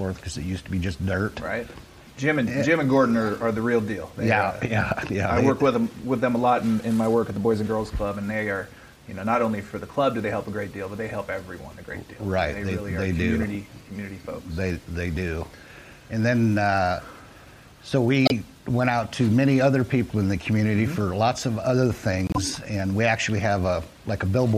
forth because it used to be just dirt. Right. Jim and eh. Jim and Gordon are, are the real deal. They, yeah, uh, yeah, yeah. I they, work with them with them a lot in, in my work at the Boys and Girls Club, and they are you know, not only for the club do they help a great deal, but they help everyone a great deal. Right, they, they really are they community do. community folks. They they do, and then uh, so we went out to many other people in the community mm-hmm. for lots of other things, and we actually have a like a billboard